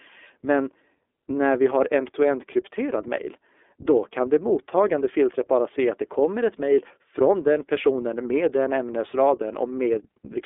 Men när vi har end-to-end krypterad mejl, då kan det mottagande filtret bara se att det kommer ett mejl från den personen med den ämnesraden och med liksom,